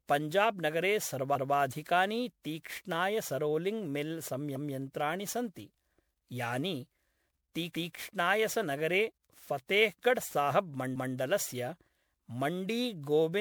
पञ्जाब् नगरे सर्वाधिकानि तीक्ष्णायसरोलिङ्ग् मिल् संयन्त्राणि सन्ति, यानि तीक्ष्णायसनगरे फतेह्गढ्साहब् मण्डलस्य